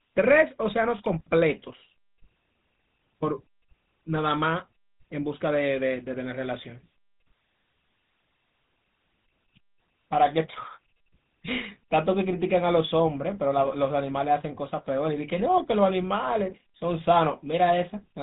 Tres océanos completos por nada más en busca de, de de tener relaciones. ¿Para qué? Tanto que critican a los hombres, pero la- los animales hacen cosas peores. Y dicen que no, que los animales son sanos. Mira esa,